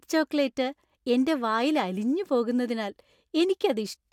Chocolate എന്‍റെ വായിൽ അലിഞ്ഞു പോകുന്നതിനാൽ എനിക്ക് അത് ഇഷ്ടമാണ്.